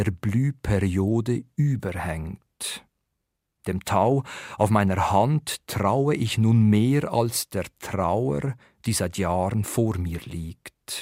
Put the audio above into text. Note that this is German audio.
Blühperiode überhängt. Dem Tau auf meiner Hand traue ich nun mehr als der Trauer, die seit Jahren vor mir liegt